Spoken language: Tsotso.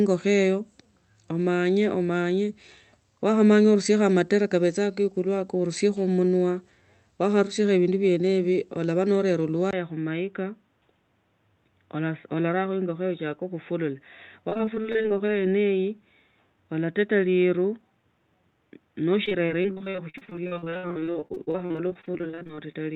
ingokho yeneyo umanye umanye wakhamanya unisiekho amatere kabecha urusieko munwa norusia ebindu bieno ebi olaba nore luwaya khumaika darakho ingokho ichake khufulula wakhafulula ingokho yene iyi olafata liru nashinda ingokho khusufuria wakhamata khufunura no reta linu